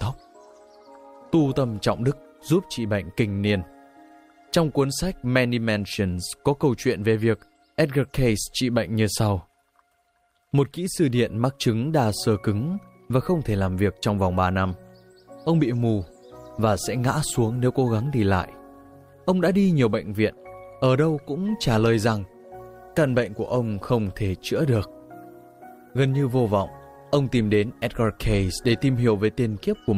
tóc. Tu tâm trọng đức giúp trị bệnh kinh niên. Trong cuốn sách Many Mansions có câu chuyện về việc Edgar Case trị bệnh như sau. Một kỹ sư điện mắc chứng đa sơ cứng và không thể làm việc trong vòng 3 năm. Ông bị mù và sẽ ngã xuống nếu cố gắng đi lại. Ông đã đi nhiều bệnh viện, ở đâu cũng trả lời rằng căn bệnh của ông không thể chữa được. Gần như vô vọng, ông tìm đến Edgar Case để tìm hiểu về tiền kiếp của